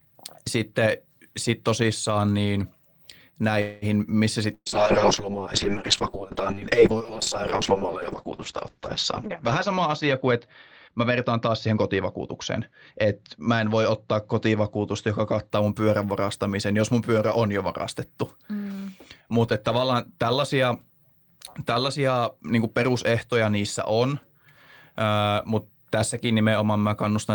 sitten sit tosissaan niin näihin, missä sitten sairauslomaa esimerkiksi vakuutetaan, niin ei voi olla sairauslomalla jo vakuutusta ottaessaan. Joo. Vähän sama asia kuin, että mä vertaan taas siihen kotivakuutukseen. Et mä en voi ottaa kotivakuutusta, joka kattaa mun pyörän varastamisen, jos mun pyörä on jo varastettu. Mm. Mutta tavallaan tällaisia, tällaisia niin perusehtoja niissä on, mutta tässäkin nimenomaan mä kannustan